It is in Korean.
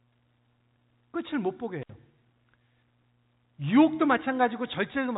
끝을 못 보게 해요. 유혹도 마찬가지고 절제도